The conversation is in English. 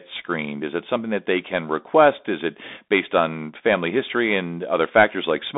screened? Is it something that they can request? Is it based on family history and other factors like